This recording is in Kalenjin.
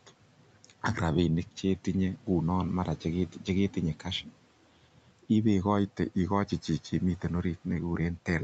ak rabinik che itinye ngunon, mara che ketinye cash ibeikoite, igochi chichin miii orit ne kikuren teller